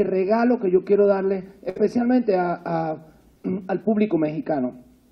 de regalo que yo quiero darle especialmente al público mexicano.